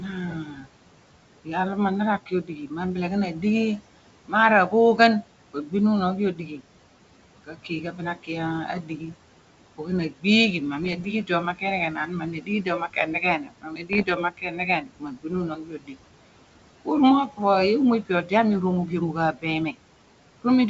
na iyaar ma na ra ki odighi ma bile ghan adighi amaar aphoghan ku agbi nun oghi odighi ka kiil ghan bin aki adighi poghan ogbi ghi me mi adighi iduon mo ki nighe naan imi ma mi dighi mo kenighe ni mo mi adighi iduon mo ke nigheni mo ku ma gbinun oghi odighi ku mem mo opo pho iimo pho ipe ode ami uromo ghiom gha bo imi ku mi